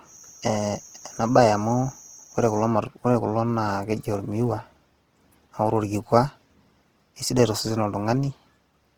ena bae amu ore kulo naa keji ormiwa, ore orkikua kisidai tosesen loltungani.